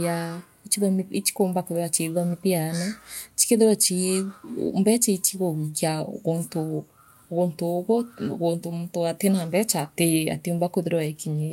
chii mbecha ichigugwikia guntu guntu ugwe guntu muntu atira mbecha atiumba kwithirwa eekirya